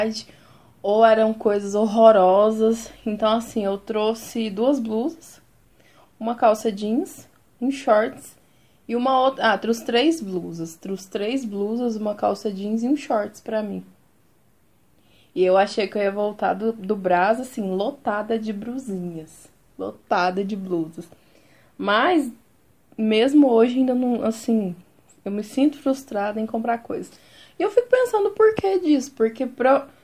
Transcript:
ou eram coisas horrorosas. Então, assim, eu trouxe duas blusas, uma calça jeans, um shorts e uma outra. Ah, trouxe três blusas. Trouxe três blusas, uma calça jeans e um shorts pra mim. E eu achei que eu ia voltar do, do Brás, assim, lotada de blusinhas Lotada de blusas. Mas, mesmo hoje, ainda não, assim, eu me sinto frustrada em comprar coisa. E eu fico pensando por que disso, porque pro